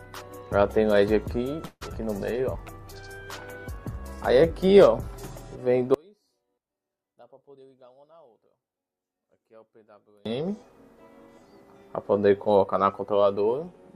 Ela tem LED aqui aqui no meio, ó. Aí aqui, ó, vem dois, dá pra poder ligar uma na outra, ó. Aqui é o PWM a poder colocar na controladora